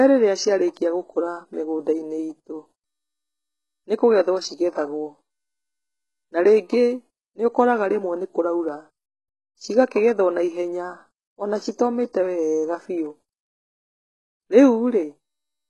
rĩrĩa ciarĩkia gũkũra mĩgũnda-inĩ itũ, nĩkũgethwo cigethagwo, na rĩngĩ nĩũkoraga rĩmwe nĩ kũraura, cigakĩgethwo na ihenya, ona citomĩte wega biũ. Rĩu rĩ,